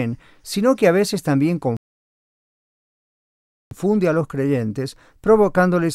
sino que a veces también confunde a los creyentes, provocándoles